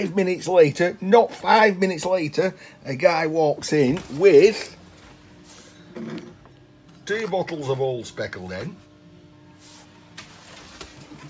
minutes later, not five minutes later, a guy walks in with two bottles of Old Speckled Hen.